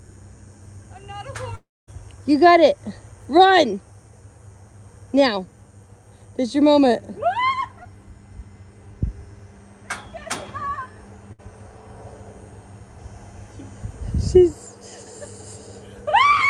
I'm not a horse. You got it. Run. Now. This is your moment. She's